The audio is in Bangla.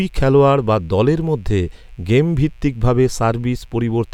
খেলোয়াড় বা দলের মধ্যে গেমভিত্তিকভাবে সার্ভিস পরিবর্তিত